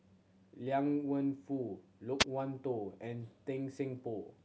Liang Wenfu Loke Wan Tho and Tan Seng Poh